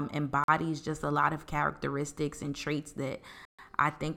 embodies just a lot of characteristics and traits that I think